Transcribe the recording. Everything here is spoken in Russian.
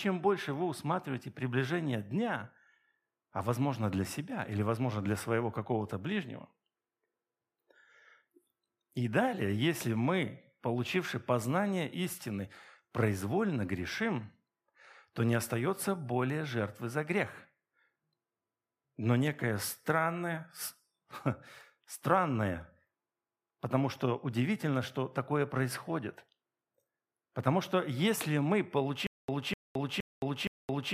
чем больше вы усматриваете приближение дня – а возможно для себя или возможно для своего какого-то ближнего. И далее, если мы, получивши познание истины, произвольно грешим, то не остается более жертвы за грех. Но некое странное, странное, потому что удивительно, что такое происходит – Потому что если мы, получивши